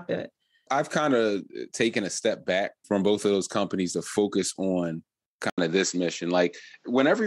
it? I've kind of uh, taken a step back from both of those companies to focus on kind of this mission. Like, whenever